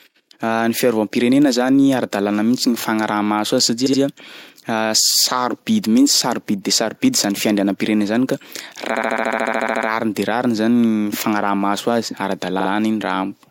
Ny fiarovam-pirenena zany, ara-dalàna mitsy ny fagnaraha-maso azy satsia sarobidy mihitsy, sarobidy de sarobidy zany fiandrianam-pirenena zany ka rariny de rariny zany fagnaraha-maso azy, ara-dalàna igny raha amiko.